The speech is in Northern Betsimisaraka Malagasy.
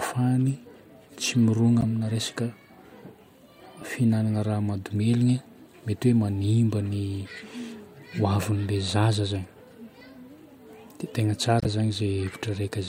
hahafahany tsy mirona amina resaka fihinana raha mahadomeligna mety hoe manimba ny hoavin'ilay zaza zagny. Dia tegna tsara zagny izay hevitra raika